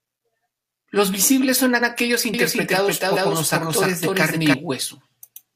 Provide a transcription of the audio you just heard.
Los visibles son aquellos interpretados por los actores de carne y hueso.